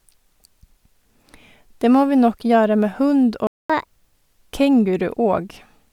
Det må vi nok gjøre med hund og kenguru og.